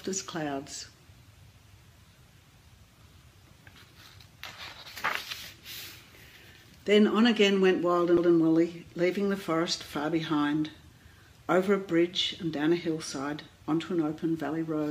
as clouds. Then on again went Wild and Woolly, leaving the forest far behind, over a bridge and down a hillside, onto an open valley road.